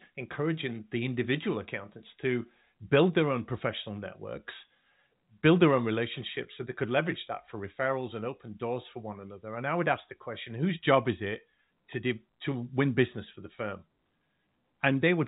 encouraging the individual accountants to build their own professional networks, build their own relationships so they could leverage that for referrals and open doors for one another. And I would ask the question whose job is it to, de- to win business for the firm? and they would